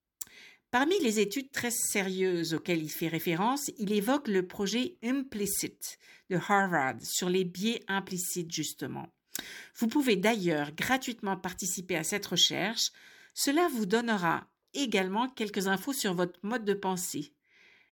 Parmi les études très sérieuses auxquelles il fait référence, il évoque le projet Implicit de Harvard sur les biais implicites justement. Vous pouvez d'ailleurs gratuitement participer à cette recherche. Cela vous donnera également quelques infos sur votre mode de pensée.